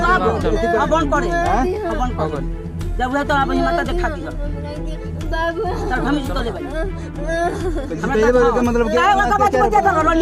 करना हां बोल पड़े हां हाँ, बोल पड़े जरूरत तो आप ही देखा की तब हम इसको ले भाई हमरा तो मतलब क्या है का बात बतिया तरो लल्लू